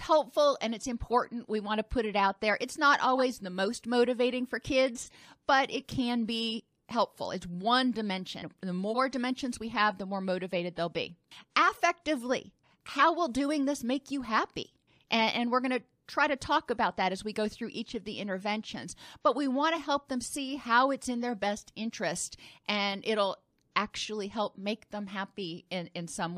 helpful and it's important. We want to put it out there. It's not always the most motivating for kids, but it can be helpful. It's one dimension. The more dimensions we have, the more motivated they'll be. Affectively, how will doing this make you happy? And, and we're going to try to talk about that as we go through each of the interventions. But we want to help them see how it's in their best interest and it'll actually help make them happy in, in some